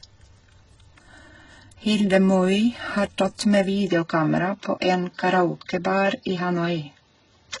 Hilde Moi har tatt med videokamera på en karaokebar i Hanoi.